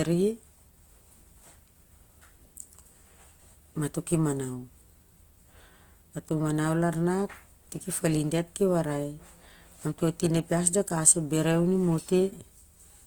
tari ma to kimaraw ma to manaw lar na ap tik ep falin diat kiwarai lam to atin ep hiah su de i kawas ep berew ni not ih